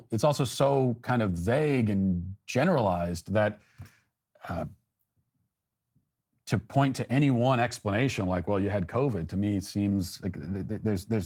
it's also so kind of vague and generalized that uh, to point to any one explanation, like well, you had COVID, to me seems like th- th- there's there's